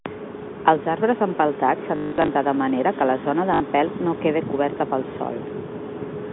Els arbres empeltats s'han de plantar de manera que la zona d'empelt no quede coberta pel sòl.